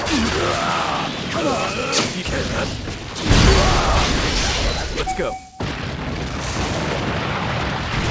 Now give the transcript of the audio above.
Let's go.